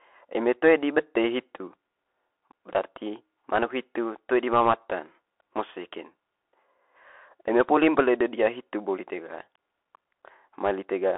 Eme toe di bete hitu berarti manuk hitu toe ma mata'n, mose kin. Eme poli mbele de di'a hitu bo lite ga mai lite ga